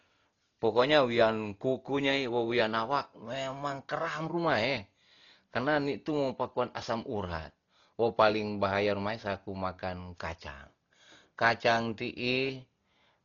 pokoknya wian kuku nyai wo wean nawa memang keram rumae karna ni tu mo pakuan asam urat wo paling bahaya rumae saku makan kacang kacang ti'i